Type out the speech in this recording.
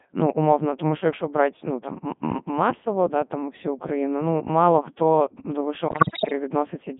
ну умовно, тому що якщо брати ну там масово, да там всю Україну, ну мало хто до вишиванки відноситься